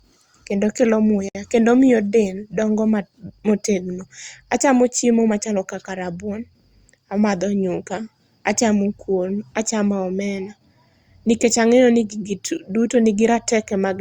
kendo kelo muya kendo miyo del dongo motegno. Achamo chiemo machalo kaka rabuon, amadho nyuka, achamo kuon achamo omena nikech ang'eyo ni gigi duto nigi rateke mag